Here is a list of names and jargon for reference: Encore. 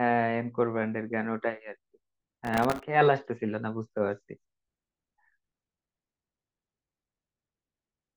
হ্যাঁ এনকোর ব্র্যান্ডের গান ওটাই আর কি। হ্যাঁ আমার খেয়াল আসতেছিল না বুঝতে পারছি